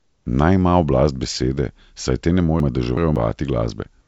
Naj ima oblast besede, saj te ne morejo omadeževati glasbe.